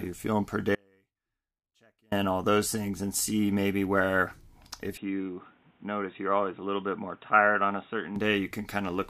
you're feeling per day, in, all those things, and see maybe where if you notice you're always a little bit more tired on a certain day, you can kind of look